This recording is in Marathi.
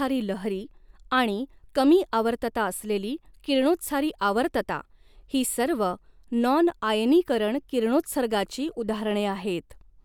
लहरी आणि कमी आवर्तता असलेली किरणोत्सारी आवर्तता ही सर्व नॉन आयनीकरण किरणोत्सर्गाची उदाहरणे आहेत.